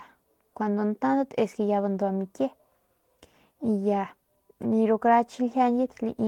kun ntaudat es que ya bandua mikie y ya ru karat xiljiañkit laidat